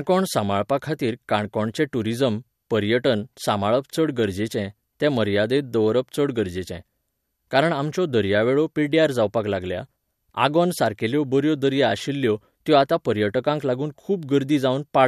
काणकोण सांबाळपाखातीर काणकोणचें ट्युरिजम, पर्यटन, साबांळप चड गरजेचें, तें मर्यादेंत दवरप चड गरजेचें. कारण आमच्यो दर्यावेळो पिड्ड्यार जावपाक लागल्या, आगोंद सारकेल्यो बऱ्यो दर्या आशिल्यो, त्यो आतां पर्यटकांक लागून खूब गर्दी जावन पाड